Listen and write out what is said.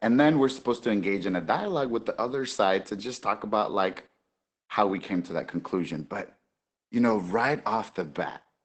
And then we're supposed to engage in a dialogue with the other side to just talk about, like, how we came to that conclusion. But, you know, right off the bat,